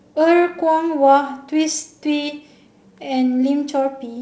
Er Kwong Wah Twisstii and Lim Chor Pee